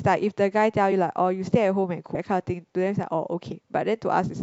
like if the guy tell you like oh you stay at home and cook that kind of thing to them is like oh okay but then to us is